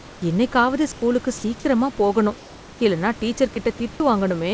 இன்னைக்காவது ஸ்கூலுக்கு சீக்கிரமா போகணும் இல்லைனா டீச்சர் கிட்ட திட்டு வாங்கணுமே!